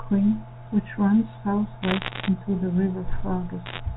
Quin, which runs southwest into the River Fergus.